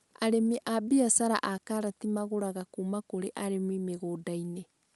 Arĩmi a mbiacara a karati magũraga kuma kũri arĩmi mĩgũnda-inĩ